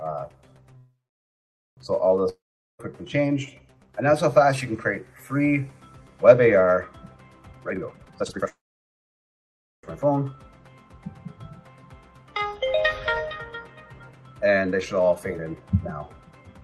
Uh, so all this quickly changed. And that's how fast you can create free web AR ready to go. So let's just refresh my phone. And they should all fade in now.